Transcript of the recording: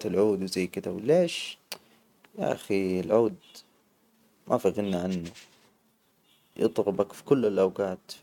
العود وزي كدا. وليش يا أخي العود ما في غنى عنه. يطربك في كل الأوقات. في